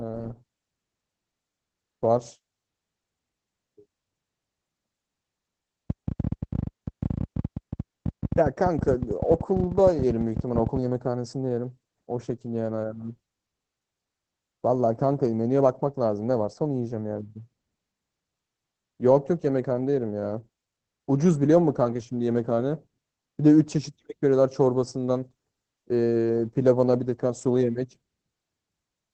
Ee, var. Ya kanka okulda yerim büyük ihtimal. Okulun yemekhanesinde yerim. O şekilde yani ayarlar. Vallahi kanka menüye bakmak lazım. Ne varsa onu yiyeceğim yani. Yok yok yemekhanede yerim ya. Ucuz biliyor musun kanka şimdi yemekhane? Bir de üç çeşit yemek veriyorlar çorbasından e, pilavına bir de kan sulu yemek.